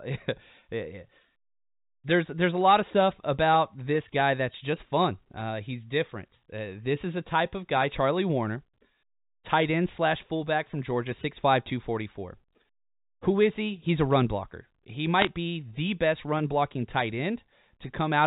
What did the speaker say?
yeah, yeah. There's there's a lot of stuff about this guy that's just fun. Uh, he's different. Uh, this is a type of guy, Charlie Woerner, tight end slash fullback from Georgia, 6'5, 244. Who is he? He's a run blocker. He might be the best run blocking tight end to come out